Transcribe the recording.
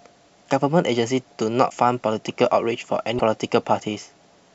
government agency do not fund political outreach for any political parties